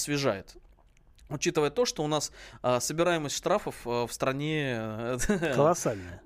освежает. Учитывая то, что у нас а, собираемость штрафов а, в стране... Э, Колоссальная.